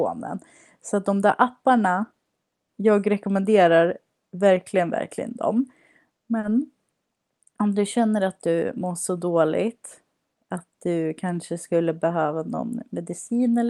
Så att de där apparna, jag rekommenderar verkligen, verkligen dem. Men om du känner att du mår så dåligt du kanske skulle behöva någon medicin eller